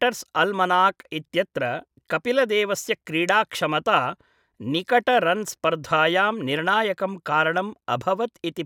Almanack इत्यत्र कपिलदेवस्य क्रीडाक्षमता निकट रन् स्पर्धायां निर्णायकं कारणम् अभवत् इति